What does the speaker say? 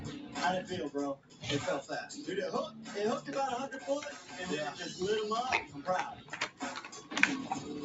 How'd it feel, bro? It felt fast. Dude, it hooked, it hooked about 100 foot, and yeah. then it just lit them up. I'm proud